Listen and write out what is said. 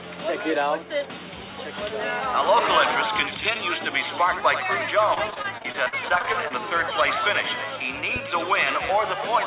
you A local interest continues to be sparked by Cru Jones. He's had a second and a third place finish. He needs a win or the points